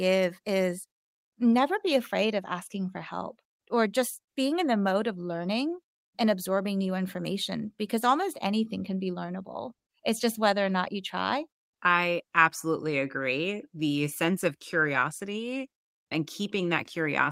give is never be afraid of asking for help or just being in the mode of learning and absorbing new information because almost anything can be learnable. It's just whether or not you try. I absolutely agree. The sense of curiosity and keeping that